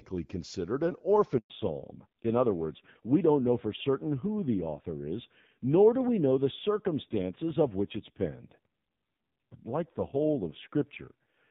considered an orphan psalm. In other words, we don't know for certain who the author is, nor do we know the circumstances of which it's penned. But like the whole of Scripture,